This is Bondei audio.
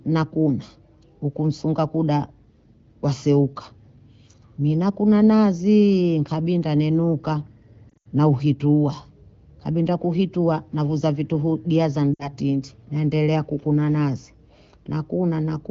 nakuna, huku msunga kuda waseuka, mi nakuna naziii nkabinda neenuka, nauhitua, kabinda kuuhitua navuza vituhu dia za mdatindi, naendelea kukuna nazi, nakuna nakuna